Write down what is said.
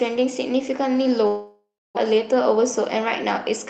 trending significantly lower a little oversold and right now it's